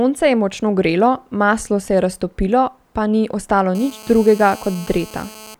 Sonce je močno grelo, maslo se je raztopilo, pa ni ostalo nič drugega kot dreta.